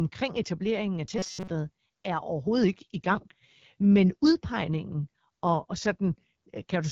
omkring etableringen af testcenteret er overhovedet ikke i gang. Men udpegningen og, og sådan, øh, kan du